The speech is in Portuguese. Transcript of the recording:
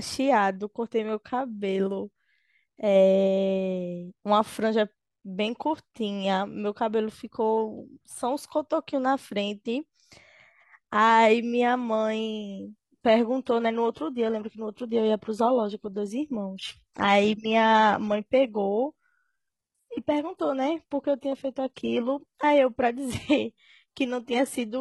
cacheado, cortei meu cabelo. É, uma franja bem curtinha. Meu cabelo ficou só uns cotoquinhos na frente. Aí minha mãe perguntou, né, no outro dia, eu lembro que no outro dia eu ia pro zoológico com dois irmãos. Aí minha mãe pegou e perguntou, né, por que eu tinha feito aquilo. Aí eu, pra dizer que não tinha sido